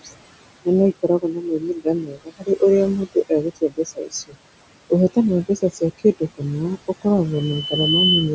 na no ikorũo na moimĩrĩro mega harĩ ũrĩa mũndũ egũtua mbeca icio. Ũhotani wa mbeca cia kĩndũ kĩna ũkoragwo na ngarama nini